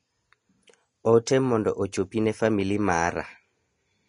Ote mondo ochopi ne famili mara.